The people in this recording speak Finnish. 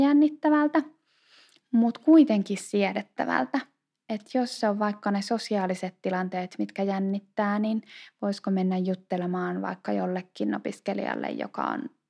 jännittävältä, mutta kuitenkin siedettävältä. Että jos se on vaikka ne sosiaaliset tilanteet, mitkä jännittää, niin voisiko mennä juttelemaan vaikka jollekin opiskelijalle, joka on